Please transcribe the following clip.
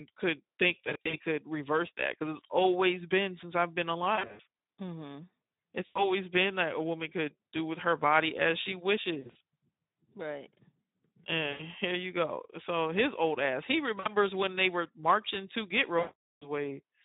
could think that they could reverse that because it's always been since I've been alive. Mm-hmm. It's always been that a woman could do with her body as she wishes. Right. And here you go. So his old ass, he remembers when they were marching to get Roe Wade,